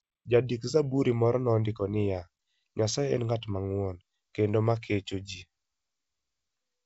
Jandik - zaburi moro nondiko niya: "Nyasaye en ng'at mang'won kendo ma kecho ji.